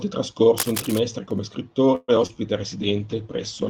trascorso un trimestre come scrittore-ospite-residente presso